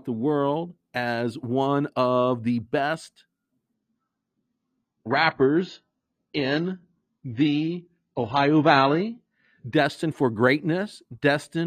the world as one of the best rappers in the Ohio Valley, destined for greatness, destined